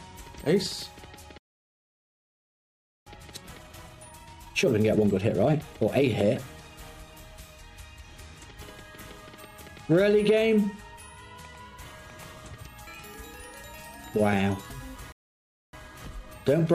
Ace? Surely we can get one good hit, right? Or a hit. Rally game? Wow. Don't